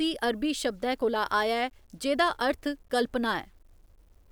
अरबी शब्दै कोला आया ऐ जेह्‌दा् अर्थ कल्पना ऐ।